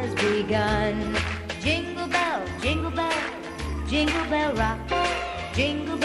begun. Jingle bell, jingle bell, jingle bell rock. Jingle